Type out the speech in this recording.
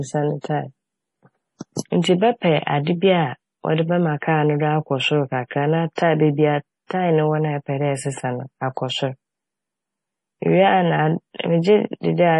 nsesa ne "tyre". Ntsi bɛpɛ ade bi a wɔde bɛma kar no do akɔ sor kakra na "tyre"beebi a "tyre" no wɔ no a epɛ dɛ ɛsesa no akɔ sor. Iwie a na, aa- megye dzi dɛ